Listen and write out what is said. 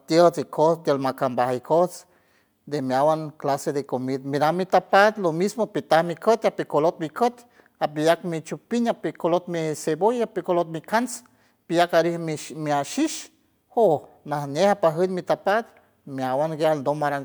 tiol ikots ti alma cambajay ikods de meawuand de clase de comid guiran de tapar lo mismo pitar micota api color ikods apiliar michupiña ap color mi cebolla apit color nicans apiliat color mi ashis jouj najñe apejiuld ni tapat meawuand guer aldon